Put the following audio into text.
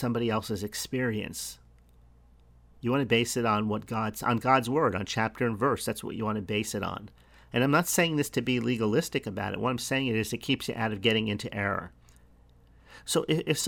somebody else's experience. You want to base it on what God's on God's word, on chapter and verse. That's what you want to base it on. And I'm not saying this to be legalistic about it. What I'm saying is it keeps you out of getting into error. So if, if